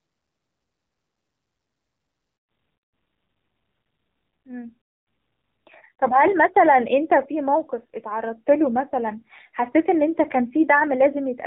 مم. طب هل مثلا أنت في موقف اتعرضت له مثلا حسيت إن أنت كان في دعم لازم